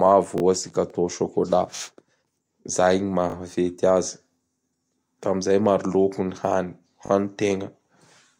mavomavo ohatsy, gâteau au chocolat. Izay gny maha fety azy, da amin'izay maroloko gny hany hanitegna